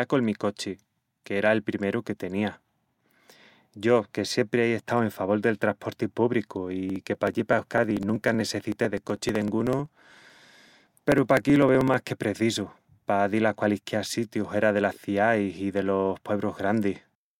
col mi cochi, que era el primeru que teniá. Yo, que siempri ei estau en favol del trasporti púbricu i que pallí pa Euskadi nunca nessecité de cochi dengunu... Peru paquí lo veu más que precisu pa dil a qualisquiá sitiu huera delas ciais i delos puebrus grandis.